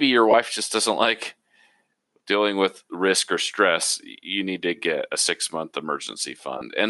your wife just doesn't like dealing with risk or stress. You need to get a six month emergency fund. And